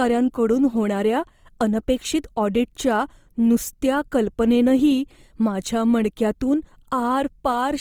अधिकाऱ्यांकडून होणाऱ्या अनपेक्षित ऑडीटच्या नुसत्या कल्पनेनंही माझ्या मणक्यातून आरपार